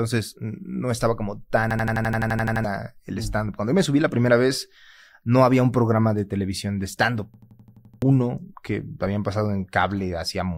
Entonces, no estaba como tan boga el stand Cuando yo me subí la primera vez no había un programa de televisión de stand-up. uno que habían pasado en cable hacía